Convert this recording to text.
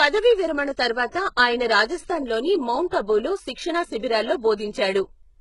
పదవీ విరమణ తర్వాత, ఆయన రాజస్థాన్లోని మౌంట్ అబూలో శిక్షణా శిబిరాల్లో బోధించాడు.